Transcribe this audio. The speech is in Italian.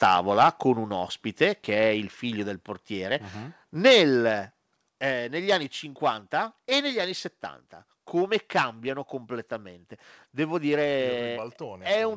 tavola con un ospite che è il figlio del portiere mm-hmm. nel, eh, negli anni 50 e negli anni 70. Come cambiano completamente. Devo dire, baltone, è un